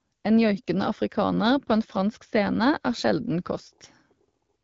En joikende afrikaner på en fransk scene, er sjelden kost.